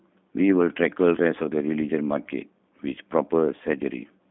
we will tackle rest of the religion market with proper strategy